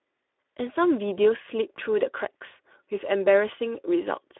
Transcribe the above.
and some videos slip through the cracks with embarrassing results